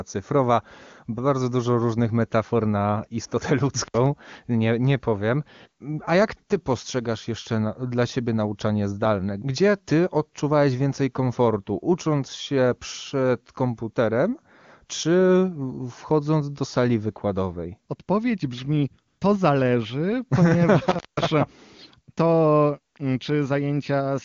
cyfrowa. Bardzo dużo różnych metafor na istotę ludzką, nie, nie powiem. A jak ty postrzegasz jeszcze na, dla siebie nauczanie zdalne? Gdzie ty odczuwałeś więcej komfortu? Ucząc się przed komputerem, czy wchodząc do sali wykładowej? Odpowiedź brzmi: to zależy, ponieważ to, mm, czy zajęcia